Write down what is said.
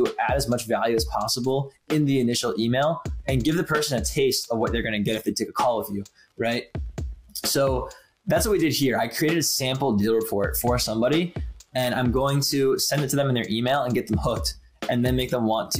add as much value as possible in the initial email and give the person a taste of what they're going to get if they take a call with you, right? So that's what we did here. I created a sample deal report for somebody and I'm going to send it to them in their email and get them hooked and then make them want